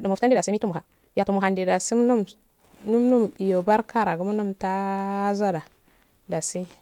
edimo fttn eeh daso mittomaha ettmo ha dasi yattimoha yahes dasi umlku umllu iyo barka rogumo umlu tahhzala dasi